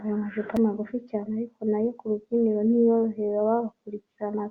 anajipo magufi cyane ariko nayo kurubyiniro ntiyohoye ababakurikiranaga